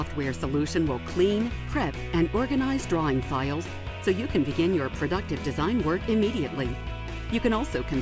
software solution will clean, prep, and organize drawing files so you can begin your productive design work immediately. You can also